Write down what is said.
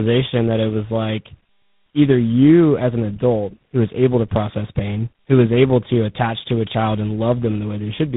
realization that it was like either you as an adult who is able to process pain, who is able to attach to a child and love them the way they should